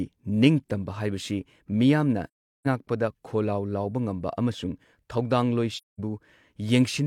ꯅꯤꯡꯇꯝꯕ ꯍꯥꯏꯕꯁꯤ ꯃꯤꯌꯥꯝꯅ ꯂꯩꯉꯥꯛꯄꯗ ꯈꯣꯂꯥꯎ ꯂꯥꯎꯕ ꯉꯝꯕ ꯑꯃꯁꯨꯡ ꯊꯧꯗꯥꯡꯂꯣꯏꯁꯤꯡꯕꯨ ꯌꯦꯡꯁꯤꯟꯕ